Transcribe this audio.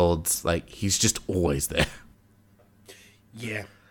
builds. Like he's just always there. Yeah.